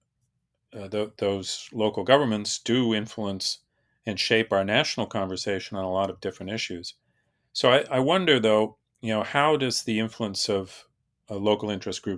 uh, th- those local governments do influence and shape our national conversation on a lot of different issues. So I, I wonder, though, you know, how does the influence of uh, local interest